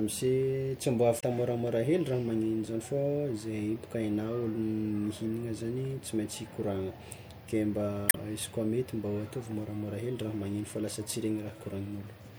ramose, tsy mba atao môramôra hely raha magnegno zany fô zay io baoka hainao olo mihignana zany tsy maintsy hikorana ke mba izy koa mety mba ataovy môramôra hely raha magnegno fa lasa tsy regny raha koragniny.